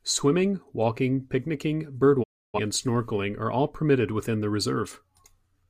Swimming, walking, picnicing, bird and snorkelling are all permitted within the reserve.